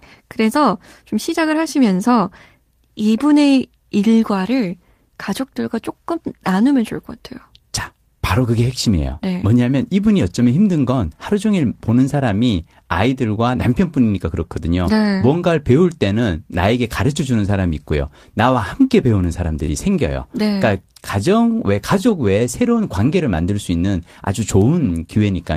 그래서 좀 시작을 하시면서 2분의 1과를 가족들과 조금 나누면 좋을 것 같아요. 바로 그게 핵심이에요. 네. 뭐냐면 이분이 어쩌면 힘든 건 하루 종일 보는 사람이 아이들과 남편뿐이니까 그렇거든요. 네. 뭔가를 배울 때는 나에게 가르쳐 주는 사람이 있고요. 나와 함께 배우는 사람들이 생겨요. 네. 그러니까 가정 외 가족 외에 새로운 관계를 만들 수 있는 아주 좋은 기회니까요.